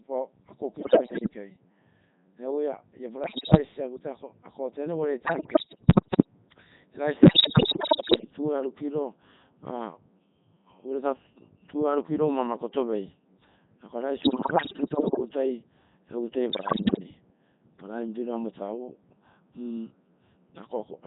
aiko cooking oil noikei egu ia prite rice egu toi ako, ako tenogu ureitanke, rice toi ureita tuu ee arukei, tuu ee arukiro, arukiro mamakotopei. Ako rice egu mamakasi tuntugu egu toi, egu toi prine pei. Prine piro amo taa egu mm ako